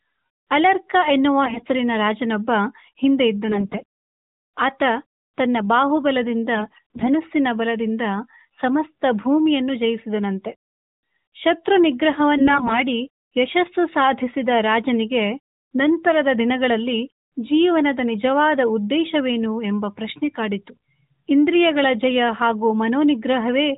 ಅಲರ್ಕ ಎನ್ನುವ ಹೆಸರಿನ ರಾಜನೊಬ್ಬ ಹಿಂದೆ ಇದ್ದನಂತೆ ಆತ ತನ್ನ ಬಾಹುಬಲದಿಂದ ಧನುಸ್ಸಿನ ಬಲದಿಂದ ಸಮಸ್ತ ಭೂಮಿಯನ್ನು ಜಯಿಸಿದನಂತೆ ಶತ್ರು ನಿಗ್ರಹವನ್ನ ಮಾಡಿ ಯಶಸ್ಸು ಸಾಧಿಸಿದ ರಾಜನಿಗೆ ನಂತರದ ದಿನಗಳಲ್ಲಿ ಜೀವನದ ನಿಜವಾದ ಉದ್ದೇಶವೇನು ಎಂಬ ಪ್ರಶ್ನೆ ಕಾಡಿತು ಇಂದ್ರಿಯಗಳ ಜಯ ಹಾಗೂ ಮನೋನಿಗ್ರಹವೇ